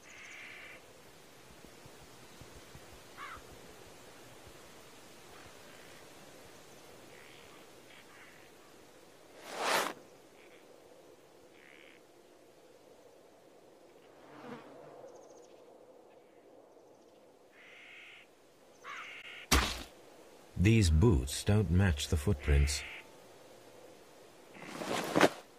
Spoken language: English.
These boots don't match the footprints.